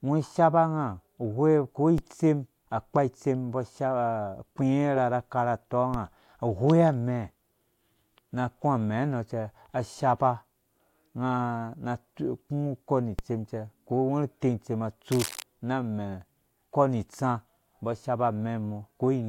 ungo usaba unga uwoyi akoi itsem akpa it sem umbɔ asab akpiye ura na akara atɔɔ unga awoya amɛ na aku amɛɛ nɛ cɛ na aku ukwanu itsem cɛ ko ungwɛrhu uteng itsema atsu na amɛ ukwanu utsa mbɔ ashaba amɛɛ mɔ ko